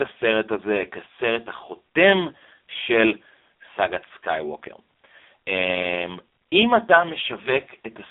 הסרט הזה כסרט החותם של סאגת סקייווקר. אה, אם אתה משווק את